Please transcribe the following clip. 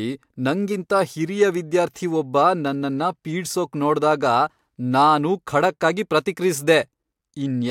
ನಂಗಿಂತ ಹಿರಿಯ ವಿದ್ಯಾರ್ಥಿ ಒಬ್ಬ ನನ್ನನ್ನ ಪೀಡ್ಸೋಕ್ ನೋಡ್ದಾಗ ನಾನೂ ಖಡಕ್ಕಾಗಿ ಪ್ರತಿಕ್ರಿಯಿಸ್ದೆ..